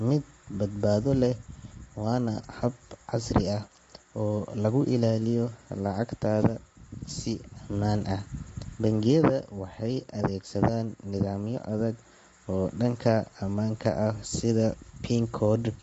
mid badbaado leh waana hab casri ah oo lagu ilaaliyo lacagtaada si ammaan ah. Bangiyada waxay adeegsadaan nidaamyo adag oo dhanka ammaanka ah sida PIN code,